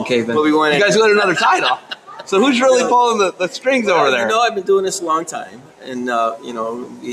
and cave in. But we won you guys won another title. So who's really pulling the, the strings well, over there? You know, I've been doing this a long time, and uh, you know,